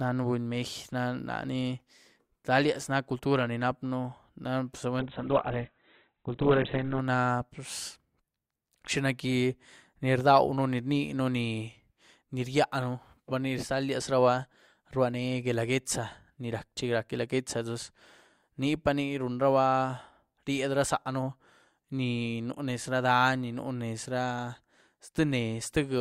nanu buny mejy, laní, ztaliaz na cultura ni nap'ën, nap'za buny za ndua re, cultura xtenën na puz xinac'gi ni rdauën, ni rníën, ni-ni rgyáën, ni ztaliazraba rbané guelaguetza ni rac' chi rac' guelaguetza, nipani runraba ryied ra zaáhën ni nu nez ra dany, ni nu nez ra zté nez, ztïé